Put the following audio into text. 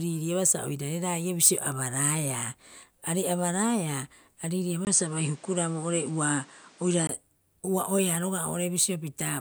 oriiriiabaa sa oirareraa ii'oo bisio abaraaeea. Aarei abaraaea, a riiriiabohara sa bai hukuraa boo'ore ua oira ua'oeea roga'a oo'ore bisio pita